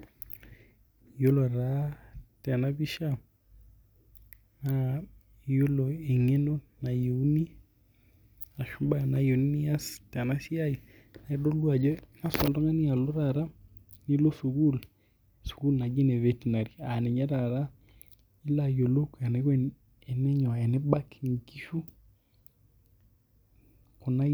Yiolo taa tenapisha ,na iyolo engeno nayieuni ashu mbaa nayiuni pias tenasiai na ingasa oltungani alo sukul, sukul naji ene veterinary aa ninye taata enibak nkishu